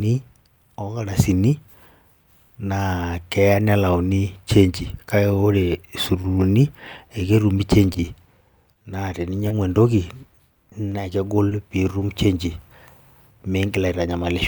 onkadasini, naa kea nelauni chenji, kake ore isururuni, aketumi chenji. Naa teninyang'u entoki, na kegol pitum chenji. Miigil aitanyamalisho.